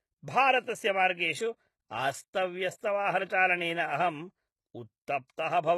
भारतस्य मार्गेषु अस्तव्यस्तवाहनचालनेन अहम् उत्तप्तः